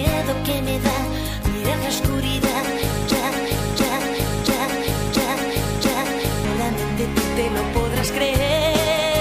miedo que me da mirar la oscuridad